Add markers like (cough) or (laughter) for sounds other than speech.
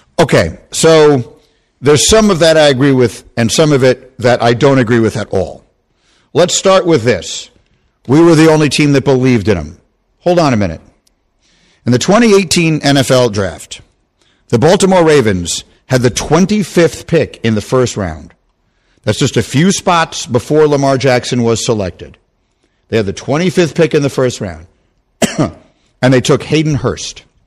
Okay. So there's some of that I agree with and some of it that I don't agree with at all. Let's start with this. We were the only team that believed in him. Hold on a minute. In the 2018 NFL draft, the Baltimore Ravens had the 25th pick in the first round. That's just a few spots before Lamar Jackson was selected. They had the 25th pick in the first round, (coughs) and they took Hayden Hurst.